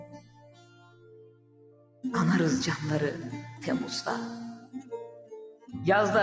Anarız canları Temmuz'da. Yazda